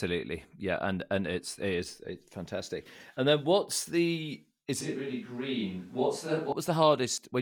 absolutely. Yeah, and and it's it is it's fantastic. And then what's the is it really green? What's the what was the hardest when